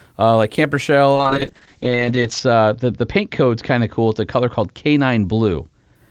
uh, like camper shell on it, and it's uh, the the paint code's kind of cool. It's a color called K9 blue,